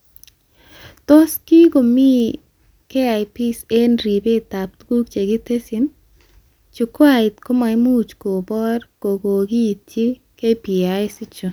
Tos kikomi KIPs eng ribetab tuguk chekitesyi, chukwait komaimuch kobor kokikiitin KPIs chu